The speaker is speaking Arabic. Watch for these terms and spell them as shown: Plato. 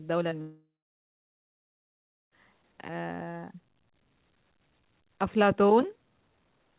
والدولة آه، أفلاطون